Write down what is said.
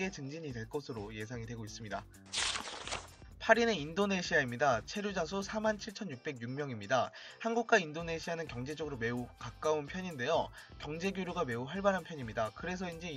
증진이 될 것으로 예상이 되고 있습니다. 8위는 인도네시아입니다. 체류자수 47,606명입니다. 한국과 인도네시아는 경제적으로 매우 가까운 편인데요. 경제 교류가 매우 활발한 편입니다. 그래서인지